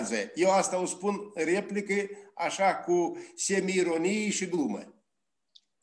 Eu asta o spun replică așa cu semi-ironie și glumă.